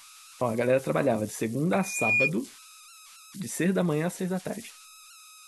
Ó, a galera trabalhava de segunda a sábado, de seis da manhã a seis da tarde.